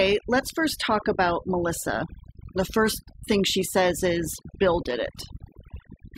let's first talk about Melissa. The first thing she says is Bill did it.